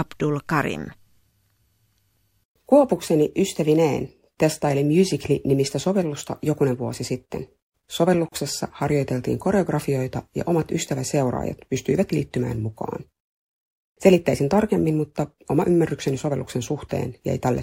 Abdul Karim. Kuopukseni ystävineen testaili Musically-nimistä sovellusta jokunen vuosi sitten. Sovelluksessa harjoiteltiin koreografioita ja omat ystäväseuraajat pystyivät liittymään mukaan. Selittäisin tarkemmin, mutta oma ymmärrykseni sovelluksen suhteen jäi tälle